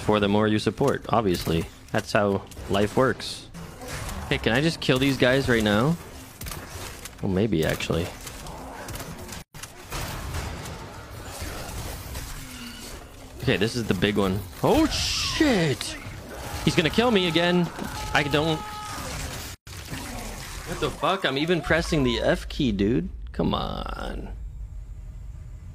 for the more you support, obviously. That's how life works. Hey, can I just kill these guys right now? Well, maybe actually. Okay, this is the big one. Oh, shit! He's gonna kill me again. I don't... What the fuck? I'm even pressing the F key, dude. Come on.